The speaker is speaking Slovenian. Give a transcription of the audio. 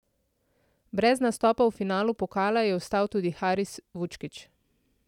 Brez nastopa v finalu pokala je ostal tudi Haris Vučkić.